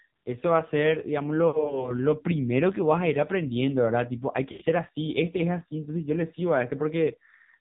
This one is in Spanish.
Eso va a ser, digamos, lo, lo primero que vas a ir aprendiendo, ¿verdad? Tipo, hay que ser así, este es así, entonces yo le sigo a este porque